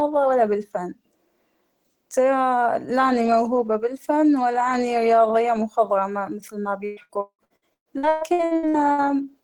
ولا بالفن ، ترى لاأنى موهوبة بالفن ولا أنى رياضية مخضرمة مثل ما بيحكوا ، لكن